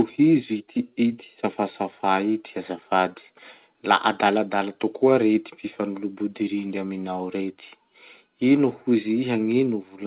Tohizo ity safasafa ity azafady: "La adaladala tokoa rety mpifanolobodorindry aminao rety. Ino ho izy iha